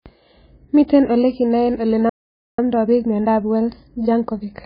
Mito ole kinae ole namdoi pik miondop Wells Jankovic